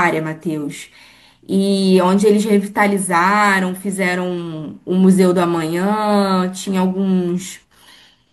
Matheus. e onde eles revitalizaram, fizeram o Museu do Amanhã, tinha alguns